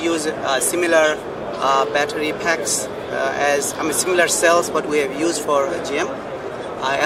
use similar uh, battery packs uh, as I mean similar cells what we have used for GM. Uh,